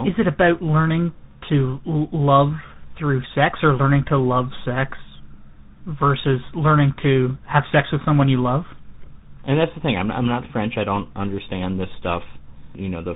Is it about learning to love through sex or learning to love sex versus learning to have sex with someone you love? And that's the thing. I'm I'm not French. I don't understand this stuff. You know, the